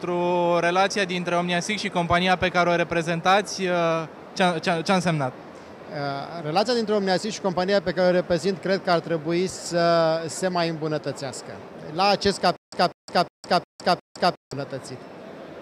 relația dintre OmniAsic și compania pe care o reprezentați, uh, ce-a, însemnat? Uh, relația dintre OmniAsic și compania pe care o reprezint cred că ar trebui să se mai îmbunătățească. La acest capitol îmbunătățit.